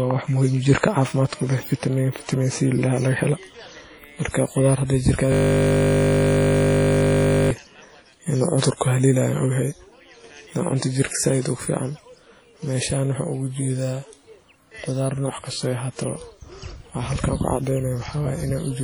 jirka, hagaajiya dheefshiidka, iyo caafimaadka guud. Dadka iibsada miraha iyo khudaarta suuqa waxay sidoo kale fursad u yihiin dakhli abuur iyo shaqo-siinta